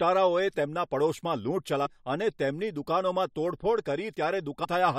લૂંટારાઓએ તેમના પડોશમાં લૂંટ મચાવી અને તેમની દુકાનોમાં તોડફોડ કરી ત્યારે થયા